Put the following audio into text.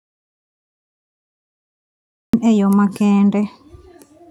eyo makende.